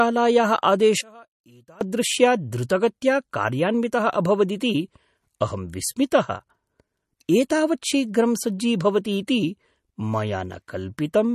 आदेशः एतादृश्या द्रुतगत्या कार्यान्वितः अभवदिति अहं विस्मितः, एतावत् शीघ्रं सज्जीभवति इति मया न कल्पितम्!